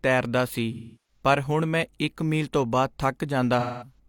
ਤੈਰਦਾ ਸੀ ਪਰ ਹੁਣ ਮੈਂ ਇੱਕ ਮੀਲ ਤੋਂ ਬਾਅਦ ਥੱਕ ਜਾਂਦਾ